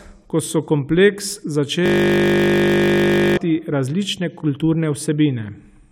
ko so kompleks začele različne kulturne vsebine.